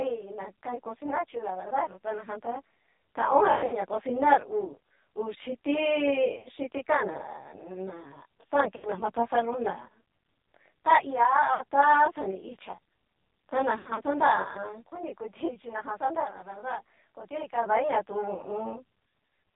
na kai cosinar chí la verdad yú, ta jan ta, ta oonga kaiña cosinar, hu xhiti kan'na na xankena matanza yó, na ta iá na xa ni ichá ta najan xanra koni kutuaí chi najan xanra la verdad otuai kadaiña tu ho o on.